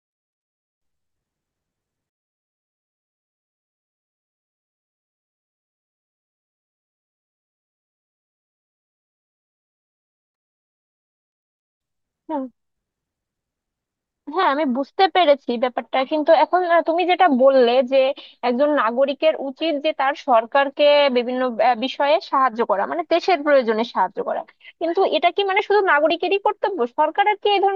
হ্যাঁ আমি বুঝতে পেরেছি ব্যাপারটা কিন্তু এখন আহ, তুমি যেটা বললে যে একজন নাগরিকের উচিত যে তার সরকারকে বিভিন্ন আহ, বিষয়ে সাহায্য করা মানে দেশের প্রয়োজনে সাহায্য করা কিন্তু এটা কি মানে শুধু নাগরিকেরই কর্তব্য সরকারের কি এই ধরনের